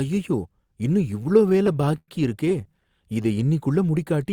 அய்யய்யோ, இன்னும் இவ்ளோ வேல பாக்கி இருக்கே! இத இன்னிக்குள்ள முடிக்காட்டி